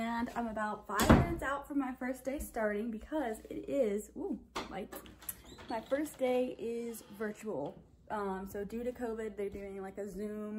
and I'm about five minutes out from my first day starting because it is, ooh, lights. My first day is virtual. Um, so due to COVID, they're doing like a Zoom